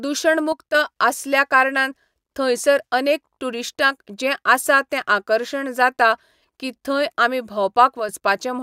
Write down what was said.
प्रदुशण मुक्त आसल्या कारणान थंयसर अनेक टुरिश्टांक जें आसा तें आकर्शण जाता की थंय आमी भोंवपाक वचपाचें